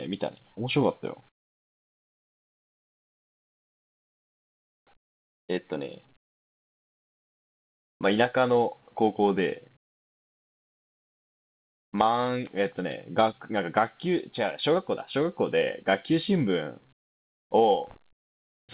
見たね。面白かったよ。えっとね、まあ、田舎の高校で、まん、えっとね、学、なんか学級、違う、小学校だ。小学校で学級新聞を、